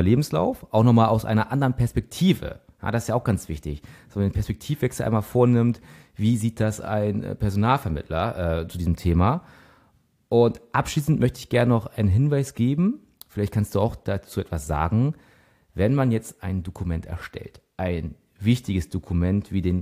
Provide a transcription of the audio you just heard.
Lebenslauf. Auch nochmal aus einer anderen Perspektive. Ja, das ist ja auch ganz wichtig, dass man den Perspektivwechsel einmal vornimmt. Wie sieht das ein äh, Personalvermittler äh, zu diesem Thema? Und abschließend möchte ich gerne noch einen Hinweis geben. Vielleicht kannst du auch dazu etwas sagen. Wenn man jetzt ein Dokument erstellt, ein wichtiges Dokument wie den